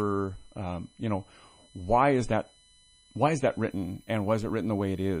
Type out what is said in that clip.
hearer, um, you know, why is that why is that written and why is it written the way it